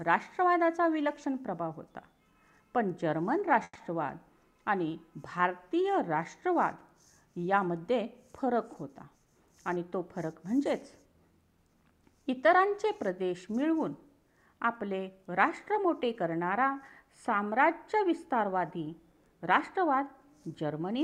राष्ट्रवादाचा विलक्षण प्रभाव होता पण जर्मन राष्ट्रवाद आणि भारतीय राष्ट्रवाद यामध्ये फरक होता आणि तो फरक म्हणजेच इतरांचे प्रदेश मिळवून आपले राष्ट्र मोठे करणारा साम्राज्य विस्तारवादी राष्ट्रवाद जर्मनीचा